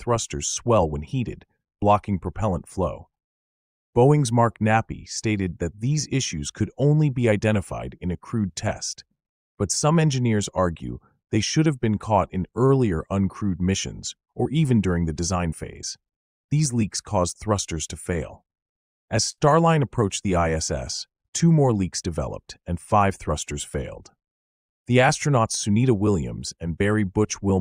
thrusters swell when heated, blocking propellant flow. Boeing's Mark Nappi stated that these issues could only be identified in a crewed test, but some engineers argue they should have been caught in earlier uncrewed missions or even during the design phase. These leaks caused thrusters to fail. As Starliner approached the ISS, two more leaks developed and five thrusters failed. The astronauts Sunita Williams and Barry Butch